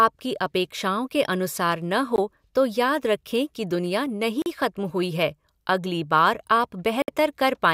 आपकी अपेक्षाओं के अनुसार न हो तो याद रखें कि दुनिया नहीं ख़त्म हुई है, अगली बार आप बेहतर कर